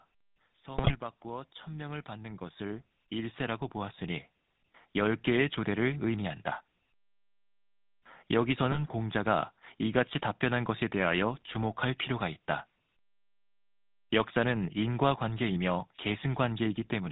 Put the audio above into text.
성을 바꾸어 천명을 받는 것을 일세라고 보았으니 열개의 조대를 의미한다. 여기서는 공자가 이같이 답변한 것에 대하여 주목할 필요가 있다. 역사는 인과관계이며 계승관계이기 때문에